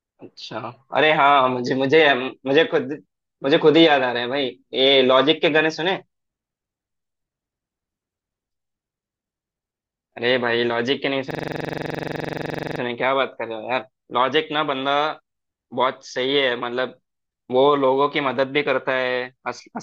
अच्छा अरे हाँ मुझे मुझे मुझे खुद मुझे खुद ही याद आ रहा है भाई ये लॉजिक के गाने सुने अरे भाई लॉजिक के नहीं सुने क्या बात कर रहे हो यार लॉजिक ना बंदा बहुत सही है मतलब वो लोगों की मदद भी करता है अस,